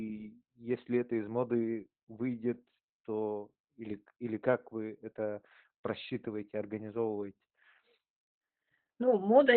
и если это из моды выйдет, то или, или как вы это просчитываете, организовываете? Ну, мода